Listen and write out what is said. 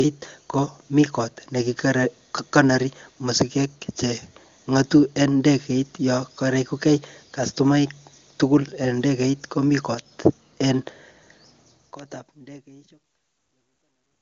komii kot neki um konori musiket che ngotu eng ndegeit yoko rekukey kastomaik tugul eng ndegeit, komii kot en kotab ndegeishek yekikonori